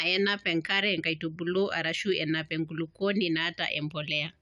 enap enkare nkaitubulu arashu enap enkulukuoni naata empolea.